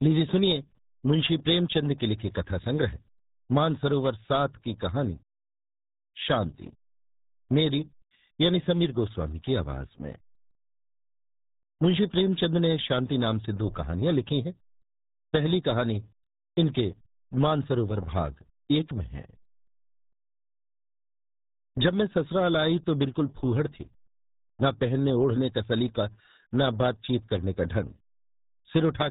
लीजिए सुनिए मुंशी प्रेमचंद के लिखे कथा संग्रह मानसरोवर सात की कहानी शांति मेरी यानी समीर गोस्वामी की आवाज में मुंशी प्रेमचंद ने शांति नाम से दो कहानियां लिखी हैं पहली कहानी इनके मानसरोवर भाग एक में है जब मैं ससुराल आई तो बिल्कुल फूहड़ थी ना पहनने ओढ़ने का सलीका ना बातचीत करने का ढंग सिर उठाकर